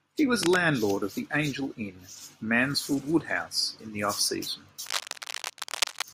He was landlord of the Angel Inn, Mansfield Woodhouse in the off-season.